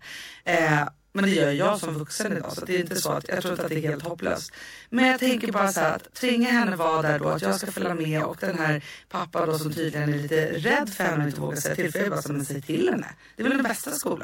Eh, men det gör ju jag som vuxen idag så det är inte så att, jag tror inte att det är helt hopplöst. Men jag tänker bara så här, att tvinga henne vara där då, att jag ska följa med och den här pappan då som tydligen är lite rädd för henne och inte vågar säga till. För jag är bara så här, men säg till henne. Det är väl den bästa skolan